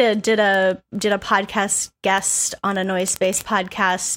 did a did a podcast guest on a noise space podcast